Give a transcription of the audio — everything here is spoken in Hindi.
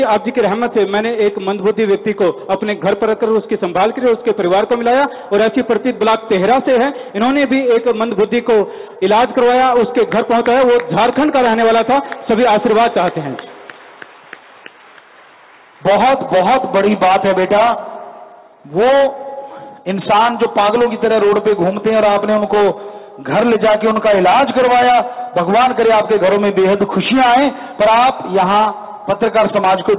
आप जी की रहमत से मैंने एक मंदबुद्धि व्यक्ति को अपने घर पर रखकर उसकी संभाल कर उसके परिवार को मिलाया और ऐसी परिचित ब्लॉक तेहरा से है इन्होंने भी एक मंदबुद्धि को इलाज करवाया उसके घर पहुंचाया वो झारखंड का रहने वाला था सभी आशीर्वाद चाहते हैं बहुत बहुत बड़ी बात है बेटा वो इंसान जो पागलों की तरह रोड पे घूमते हैं और आपने उनको घर ले जाके उनका इलाज करवाया भगवान करे आपके घरों में बेहद खुशियां आए पर आप यहां पत्रकार समाज को